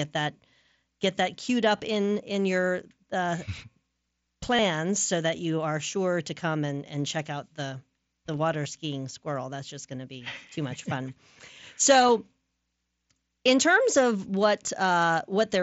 get that get that queued up in in your uh, plans so that you are sure to come and and check out the the water skiing squirrel. That's just going to be too much fun. so. In terms of what uh, what there